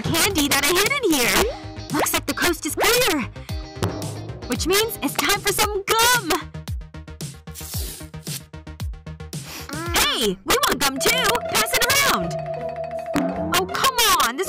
candy that I hid in here. Looks like the coast is clear. Which means it's time for some gum! Hey! We want gum too! Pass it around! Oh, come on! This